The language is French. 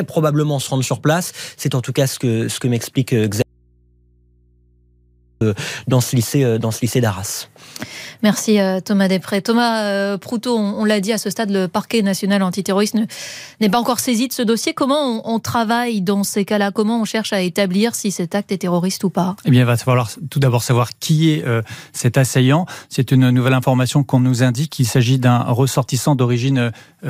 probablement se rendre sur place. C'est en tout cas ce que, ce que m'explique Xavier ce, dans ce lycée, dans ce lycée d'Arras. Merci euh, Thomas Després. Thomas euh, Proutot, on, l'a dit à ce stade, le parquet national antiterroriste n'est pas encore saisi de ce dossier. Comment on, travaille dans ces cas-là Comment on cherche à établir si cet acte est terroriste ou pas Eh bien, il va falloir tout d'abord savoir qui est euh, cet assaillant. C'est une nouvelle information qu'on nous indique. Il s'agit d'un ressortissant d'origine